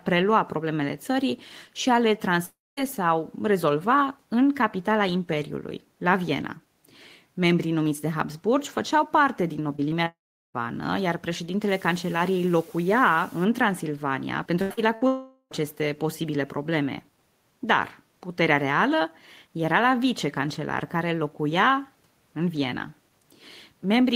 prelua problemele țării și a le transmite sau rezolva în capitala Imperiului, la Viena. Membrii numiți de Habsburg făceau parte din nobilimea transilvană, iar președintele cancelariei locuia în Transilvania pentru a fi la curent aceste posibile probleme. Dar, Puterea reală era la vicecancelar, care locuia în Viena. Membrii